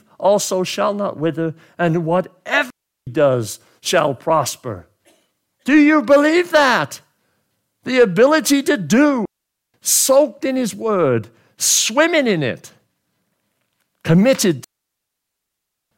also shall not wither, and whatever does shall prosper. Do you believe that? The ability to do, soaked in His Word, swimming in it, committed